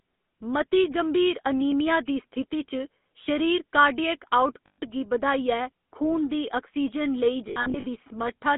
मती गंभीर अनीमिया दी स्थिति च, शरीर कार्डियक आउटपुट गी बधाइयै खून दी आक्सीजन लेई जाने दी समर्था